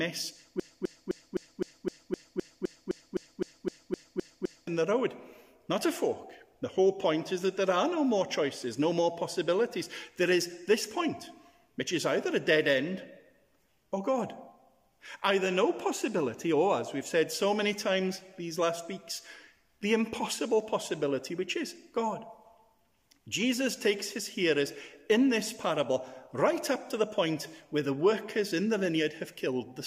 mess we in the road, not a fork. The whole point is that there are no more choices, no more possibilities. There is this point, which is either a dead end or God. Either no possibility, or as we've said so many times these last weeks, the impossible possibility, which is God. Jesus takes his hearers in this parable right up to the point where the workers in the vineyard have killed the